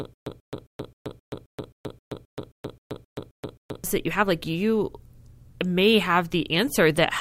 business that you have like you may have the answer that